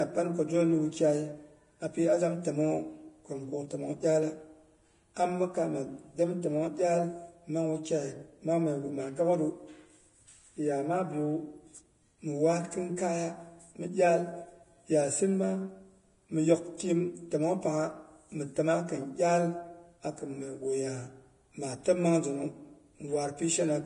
nayapan ko gyol niwukyai api azam təmongnwu komɨ kuk təmong iyala, am mɨ kaa mət dem təmong iyala mang wukyaiyat nang megu maa gakgem, ya mabiwu mɨ war khinkaiya mi iyal. Yusinma miyok kim təmong pangha mɨ təma. Khin iyal akin meguya maa təm mang zinu, mɨ war pishenakin